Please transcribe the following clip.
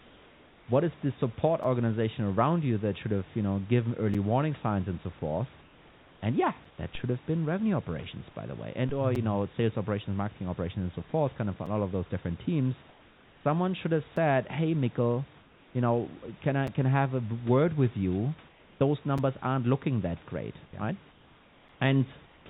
what is the support organization around you that should have you know given early warning signs and so forth? And yeah, that should have been revenue operations, by the way, and or you mm-hmm. know sales operations, marketing operations, and so forth. Kind of on all of those different teams, someone should have said, "Hey, Mikkel, you know, can I can I have a word with you?" Those numbers aren't looking that great, yeah. right? And